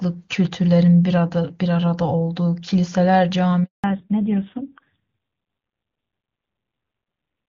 kültürlerin bir arada, bir arada olduğu kiliseler, camiler. Ne diyorsun?